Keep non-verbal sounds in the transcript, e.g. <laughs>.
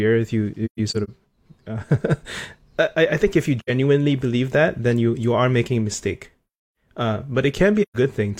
if you if you sort of. <laughs> Uh, I, I think if you genuinely believe that, then you you are making a mistake. Uh, but it can be good thing to